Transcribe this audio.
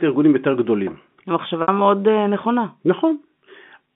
לארגונים יותר גדולים. מחשבה מאוד uh, נכונה. נכון.